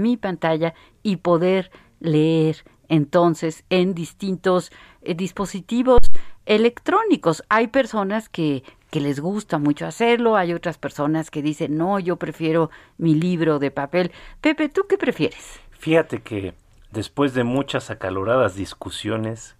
mi pantalla y poder leer entonces en distintos dispositivos electrónicos. Hay personas que que les gusta mucho hacerlo, hay otras personas que dicen, no, yo prefiero mi libro de papel. Pepe, ¿tú qué prefieres? Fíjate que después de muchas acaloradas discusiones